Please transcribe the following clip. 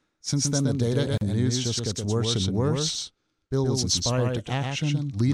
Since then, the data and news just gets worse and worse. Bill was inspired to action, leading